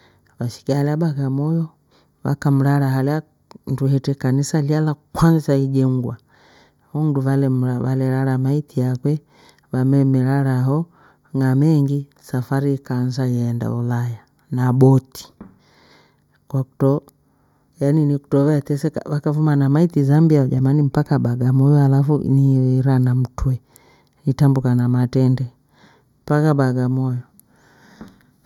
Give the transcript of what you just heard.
Vashike alya bagamoyo vamrara halya nndu hetre kanisa lilya la kwansa ijengwa hoondu valem- vale rara maiti yakwe. vammemerara ho ng'ameeng'i safari ikaansa yeenda ulaya na boti kwakutro yan ni kutro vaeteeka vakafuma na maiti zambia jamani mpaka bagamoyo alafu ni iveera na mtwre itrambuka na matrende mpaka bagamoyo.